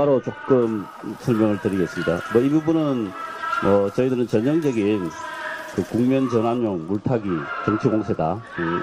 추가로 조금 설명을 드리겠습니다. 뭐 이 부분은 뭐 저희들은 전형적인 그 국면 전환용 물타기 정치 공세다 예,